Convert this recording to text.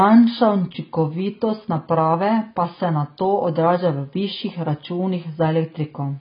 Manjša učinkovitost naprave pa se nato odraža v višjih računih za elektriko.